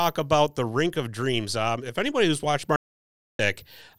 talk about the Rink of Dreams. Um, if anybody who's watched Marty's Stick,